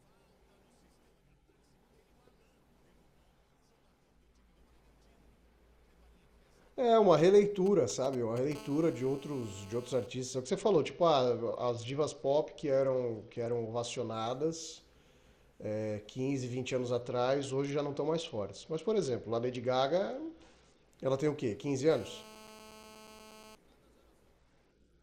É uma releitura, sabe? Uma releitura de outros de outros artistas. É o que você falou, tipo, ah, as divas pop que eram que eram ovacionadas é, 15, 20 anos atrás, hoje já não estão mais fortes. Mas, por exemplo, a Lady Gaga, ela tem o quê? 15 anos?